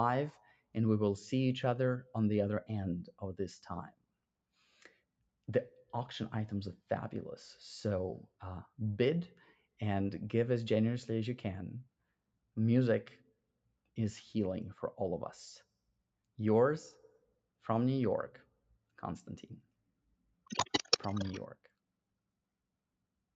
thrive, and we will see each other on the other end of this time. The auction items are fabulous, so uh, bid and give as generously as you can. Music is healing for all of us. Yours from New York, Konstantin. From New York.